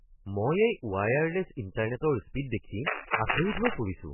মই এই ৱায়াৰলেছ ইণ্টাৰনেটৰ স্পীড দেখি আচৰিত হৈ পৰিছো।